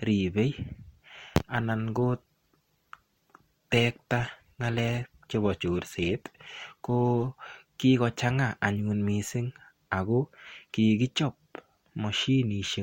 anan kotekta ng'alek chebo chorset ko kikochang'a anyun missing' amun kikichop moshinisiek